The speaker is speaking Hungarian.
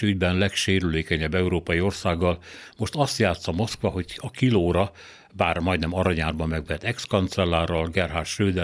ügyben legsérülékenyebb európai országgal most azt játsza Moszkva, hogy a kilóra, bár majdnem aranyárban megvett ex-kancellárral, Gerhard Schröderrel